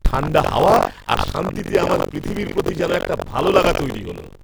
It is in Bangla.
ঠাণ্ডা হাওয়া আর শান্তিতে আমার পৃথিবীর প্রতি যেন এক ভালো লাগা তৈরি হল।